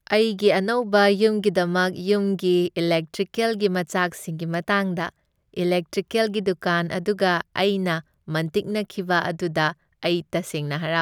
ꯑꯩꯒꯤ ꯑꯅꯧꯕ ꯌꯨꯝꯒꯤꯗꯃꯛ ꯌꯨꯝꯒꯤ ꯏꯂꯦꯛꯇ꯭ꯔꯤꯀꯦꯜꯒꯤ ꯃꯆꯥꯛꯁꯤꯡꯒꯤ ꯃꯇꯥꯡꯗ ꯏꯂꯦꯛꯇ꯭ꯔꯤꯀꯦꯜꯒꯤ ꯗꯨꯀꯥꯟ ꯑꯗꯨꯒ ꯑꯩꯅ ꯃꯟꯇꯤꯛꯅꯈꯤꯕ ꯑꯗꯨꯗ ꯑꯩ ꯇꯁꯦꯡꯅ